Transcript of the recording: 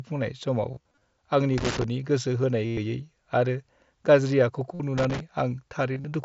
दिन्थिफुंनाय समाव आंनि गथ'नि गोसो होनाय गैयै आरो गाज्रि आखुखौ नुनानै आं थारैनो